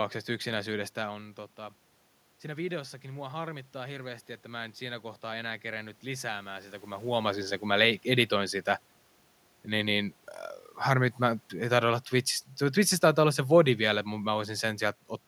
kuvauksesta yksinäisyydestä on tota, siinä videossakin mua harmittaa hirveästi, että mä en siinä kohtaa enää kerennyt lisäämään sitä, kun mä huomasin sen, kun mä editoin sitä, niin, niin äh, harmi, että mä ei taida olla Twitchistä. Twitchistä taitaa olla se vodi vielä, että mä voisin sen sieltä ottaa